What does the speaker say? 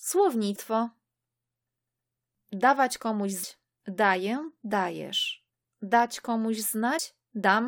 Słownictwo. Dawać komuś znać, daję, dajesz. Dać komuś znać, dam,